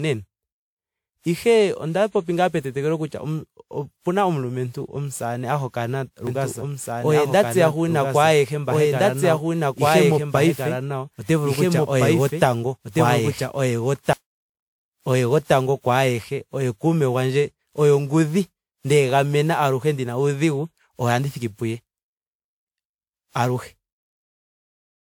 onena. Ihe onda popi ngaa petetekelo kutya o- opena omulumentu omusaamane a hokana lukas. oye nda tseya hugunina kwaayehe mba he kala nayo ihe. mopaife ote vulu kutya oye gotango kwaayehe oye gotango kwaayehe. Oye kuume gwandje. oye ongudhi ndeegamena aluhe ndina uudhigu. ohandi thiki puye. aluhe